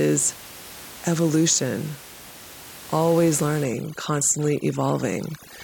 is evolution, always learning, constantly evolving.